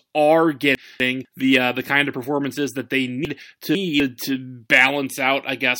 are getting the uh, the kind of performances that they need to to balance out, I guess,